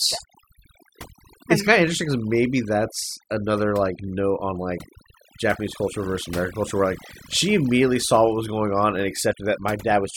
like, it's um kind of interesting because maybe that's another like note on like Japanese culture versus American culture, where like she immediately saw what was going on and accepted that my dad was